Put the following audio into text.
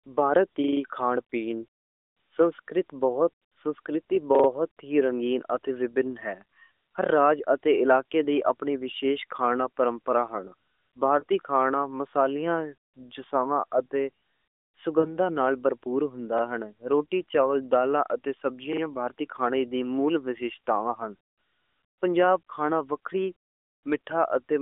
بھارتیہ کھان-پین سنسکرتی بہت ہی رنگین اتے وکھری ہے۔ ہر راج اتے علاقے دے اپنی خاص کھانے دیاں پرمپرائیں ہن۔ بھارتی کھانا مصالیاں جاں سُگندھ نال بھرپور ہوندا ہے۔ روٹی، چاول، دالاں اتے سبزیاں بھارتی کھانے دی مکھ خاصیتاں ہن۔ پنجابی کھانا وکھرا، میٹھا اتے